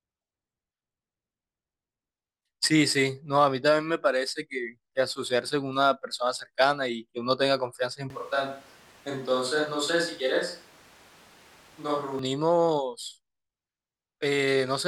Sí, sí, no, a mí también me parece que, que asociarse con una persona cercana y que uno tenga confianza es importante. Entonces, no sé, si quieres, nos reunimos, eh, no sé,